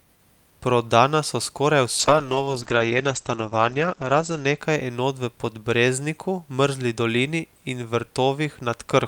Prodana so skoraj vsa novozgrajena stanovanja, razen nekaj enot v Podbrezniku, Mrzli dolini in Vrtovih nad